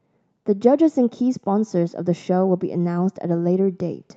the judges and key sponsors of the show will be announced at a later date